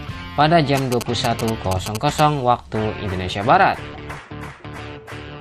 pada jam 21.00 waktu Indonesia Barat.